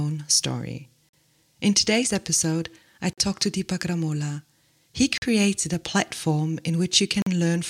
own story? In today's episode, I talk to Deepak Ramola. He created a platform in which you can learn